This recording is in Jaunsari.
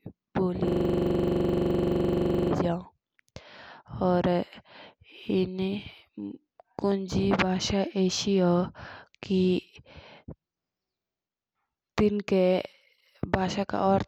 माननीय। या कुंगी भाषा ऐसी होन जेनुका अर्थ